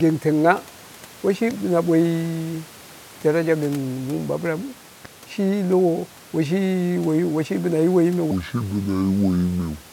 genggentengngha woi shi bɨna boi daraja gɨn mɨɓam biramu shi lowo shi woi shi bɨna yi woiyi me woi shi bɨna yi woiyi men